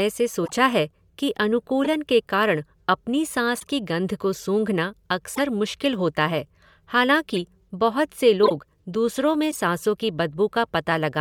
से सोचा है कि अनुकूलन के कारण अपनी साँस की गंध को सूँघना अक्सर मुश्किल होता है, हालाँकि बहुत से लोग दूसरों में साँसों की बदबू का पता लगाने